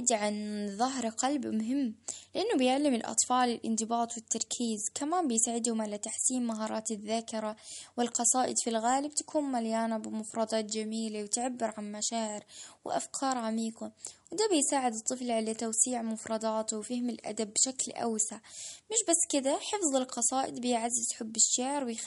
حاجة أساسية المهم أنهم يفهموا المعاني أما إذا